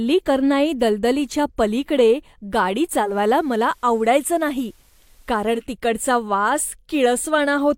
पल्लिकरनाई दलदलीच्या पलीकडे गाडी चालवायला मला आवडायचं नाही, कारण तिकडचा वास किळसवाणा